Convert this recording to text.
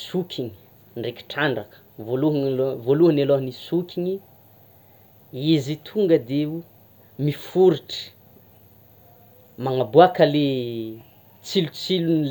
sotriny na ny trandraka, voalohany, vaolohany aloha ny sotriny izy tonga de miforitry, manaboaka le tsilotsilony